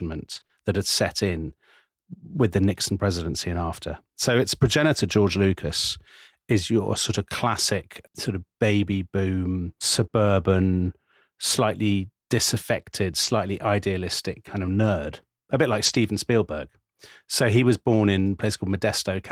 that had set in with the Nixon presidency and after. So its progenitor, George Lucas, is your sort of classic sort of baby boom, suburban, slightly disaffected, slightly idealistic kind of nerd. A bit like Steven Spielberg. So he was born in a place called Modesto,